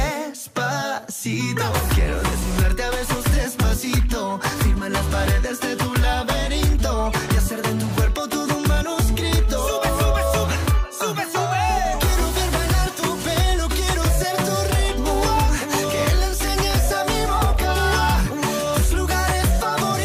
Despacito Quiero desnudarte a besos despacito Firma las paredes de